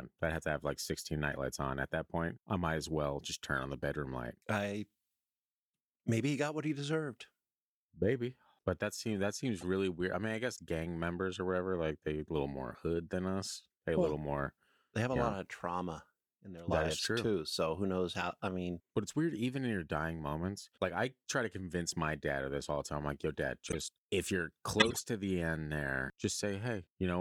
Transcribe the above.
I'd have to have like 16 nightlights on at that point. I might as well just turn on the bedroom light. I maybe he got what he deserved. Maybe. But that seems that seems really weird. I mean, I guess gang members or whatever, like they a little more hood than us. They well, a little more. They have a lot know. of trauma in their lives too. So who knows how? I mean, but it's weird. Even in your dying moments, like I try to convince my dad of this all the time. I'm like, yo, dad, just if you're close to the end there, just say, hey, you know